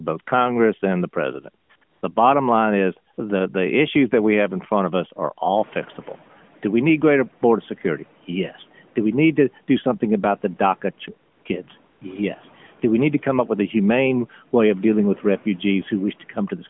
both Congress and the president. The bottom line is the, the issues that we have in front of us are all fixable. Do we need greater border security? Yes. Do we need to do something about the DACA ch- kids? Yes. Do we need to come up with a humane way of dealing with refugees who wish to come to this